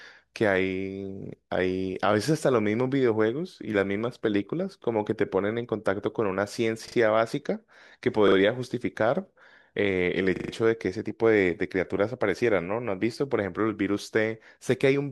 que hay, hay a veces hasta los mismos videojuegos y las mismas películas como que te ponen en contacto con una ciencia básica que podría justificar eh, el hecho de que ese tipo de, de criaturas aparecieran, ¿no? ¿No has visto, por ejemplo, el virus T? Sé que hay un